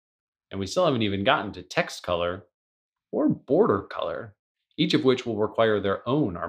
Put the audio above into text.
And we still haven't even gotten to text color or border color, each of which will require their own